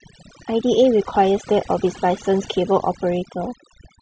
I D A requires that of its licensed cable operator